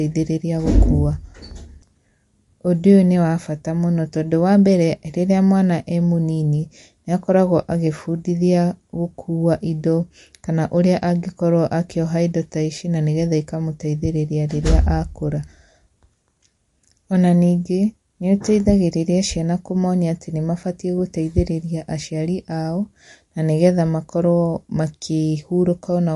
ngĩmũteithĩrĩria gũkuua. Ũndũ ũyũ nĩ wa bata mũno tondũ wa mbere rĩrĩa mwana e mũnini nĩ akoragwo agĩĩbundithia gũkuua indo kana ũrĩa angĩkorwo akĩoha indo ta ici na nĩgetha ikamũteithĩrĩria rĩrĩa akũra. Ona ningĩ nĩ eteithagĩrĩria ciana kũnonia atĩ nĩ mabatie gũteithĩrĩria aciari ao na nĩgetha makorwo magĩhuruka ona